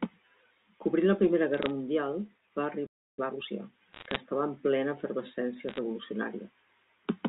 Cobrint la Primera Guerra mundial va arribar a Rússia, que estava en plena efervescència revolucionària.